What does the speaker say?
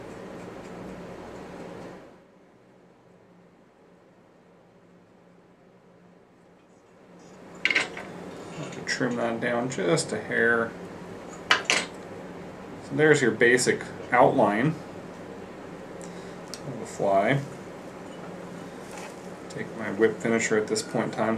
trim that down just a hair. So there's your basic outline of the fly. Take my whip finisher at this point in time